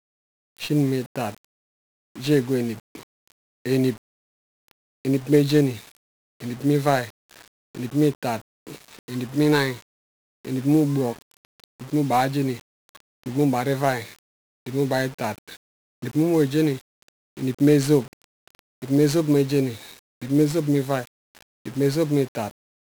zhin mme itad jekweni, enib, enib mme jeni, enib mme ivai, enib mme itad, enib mme inai, enib mme ugbok, enib mme ugbarajeni, enib mme ugbari ivai, enib mme ugbari, enib mme umugo jeni, enib mme zob, enib mme zob mme jeni, enib mme zob mme ivai, enib mme zob mme itad,